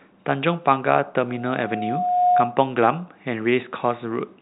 Tanjong Pagar Terminal Avenue Kampung Glam and Race Course Road